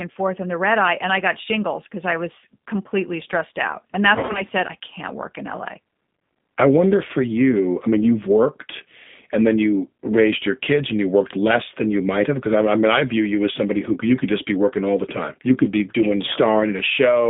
and forth in the red eye and I got shingles because I was completely stressed out. And that's right. when I said, I can't work in LA. I wonder for you, I mean, you've worked and then you raised your kids and you worked less than you might have because I, I mean i view you as somebody who you could just be working all the time you could be doing starring in a show